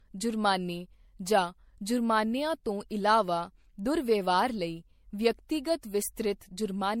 ਜੁਰਮਾਨੇ ਜਾਂ ਜੁਰਮਾਨਿਆਂ ਤੋਂ ਇਲਾਵਾ ਦੁਰਵਿਵਹਾਰ ਲਈ ਵਿਅਕਤੀਗਤ ਵਿਸਤ੍ਰਿਤ ਜੁਰਮਾਨੇ